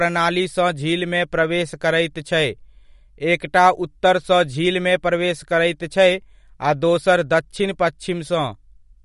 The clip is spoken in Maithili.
प्रणाली सँ झीलमे प्रवेश करैत छै, एकटा उत्तरसँ झीलमे प्रवेश करैत छै, आ दोसर दच्छिन पच्छिमसँ।